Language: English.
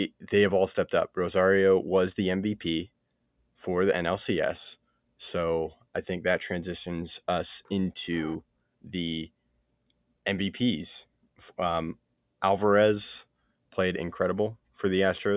they have all stepped up. Rosario was the MVP for the NLCS, so I think that transitions us into the MVPs. Um, Alvarez played incredible for the Astros.